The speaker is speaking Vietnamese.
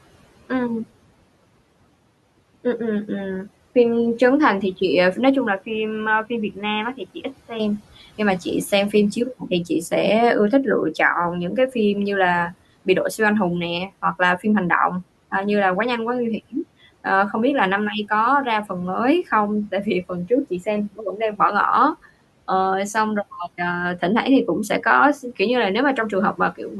ừ ừ, ừ, ừ. phim Trấn Thành thì chị ờ, nói chung là phim ờ, phim Việt Nam á, thì chị ít xem nhưng mà chị xem phim chiếu rạp thì chị sẽ ưa thích lựa chọn những cái phim như là Biệt đội siêu anh hùng nè hoặc là phim hành động ờ, như là Quá nhanh quá nguy hiểm Ờ, không biết là năm nay có ra phần mới không tại vì phần trước chị xem vẫn đang bỏ ngỏ Ờ, xong rồi ờ, thỉnh thoảng thì cũng sẽ có kiểu như là nếu mà trong trường hợp mà kiểu